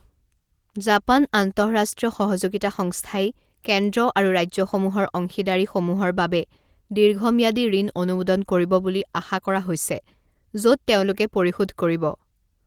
Japan আন্তঃৰাষ্ট্ৰীয় সহযোগিতা সংস্থাই কেন্দ্ৰ আৰু ৰাজ্যসমূহৰ অংশীদাৰীসমূহৰ বাবে দীৰ্ঘম্যাদী ঋণ অনুমোদন কৰিব বুলি আশা কৰা হৈছে, য'ত তেওঁলোকে পৰিশোধ কৰিব।